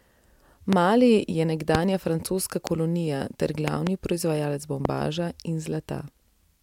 Mali je nekdanja francoska kolonija ter glavni proizvajalec bombaža in zlata.